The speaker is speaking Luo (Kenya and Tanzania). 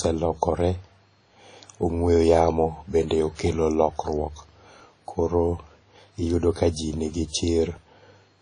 oselokore ong'we yamo bende osekelo lokruok koro iyudo ka ji nigi chir